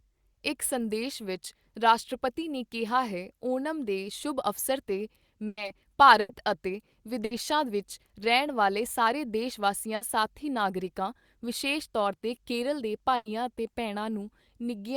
ਇੱਕ ਸੰਦੇਸ਼ ਵਿੱਚ, ਰਾਸ਼ਟਰਪਤੀ ਨੇ ਕਿਹਾ ਹੈ ਓਣਮ ਦੇ ਸ਼ੁਭ ਅਵਸਰ ਤੇ, ਮੈਂ ਭਾਰਤ ਅਤੇ ਵਿਦੇਸ਼ਾਂ ਵਿੱਚ ਰਹਿਣ ਵਾਲੇ ਸਾਰੇ ਦੇਸ਼ਵਾਸੀਆਂ ਸਾਥੀ ਨਾਗਰਿਕਾਂ, ਵਿਸ਼ੇਸ਼ ਤੌਰ ਤੇ ਕੇਰਲ ਦੇ ਭਾਈਆਂ ਅਤੇ ਭੈਣਾਂ ਨੂੰ ਨਿੱਘੀਆਂ